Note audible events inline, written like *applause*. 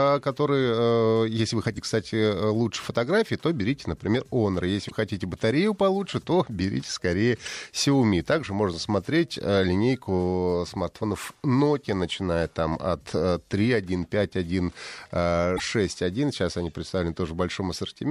который, если вы хотите, кстати, лучше фотографии, то берите, например, Honor. Если вы хотите батарею получше, то *laughs* берите скорее Xiaomi. Также можно смотреть линейку смартфонов Nokia, начиная там там от 3, 1, 5, 1, 6, 1. Сейчас они представлены тоже в большом ассортименте,